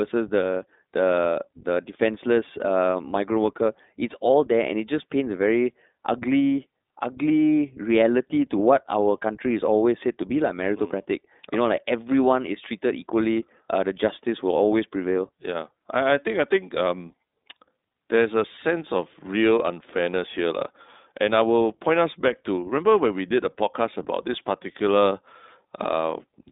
versus the the the defenseless uh, migrant worker. It's all there, and it just paints a very ugly, ugly reality to what our country is always said to be, like meritocratic. Mm. You know, like everyone is treated equally. Uh, the justice will always prevail. Yeah, I, I think I think um, there's a sense of real unfairness here, la. And I will point us back to remember when we did a podcast about this particular uh,